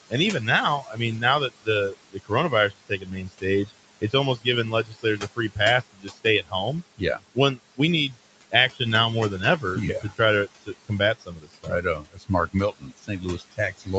and even now, I mean, now that the the coronavirus has taken main stage, it's almost given legislators a free pass to just stay at home. Yeah. When we need action now more than ever yeah. to try to, to combat some of this stuff. Right on. That's Mark Milton, St. Louis tax